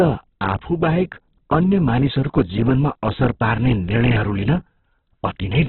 आफूबाहेक अन्य मानिसहरूको जीवनमा असर पार्ने निर्णयहरू लिन अति नै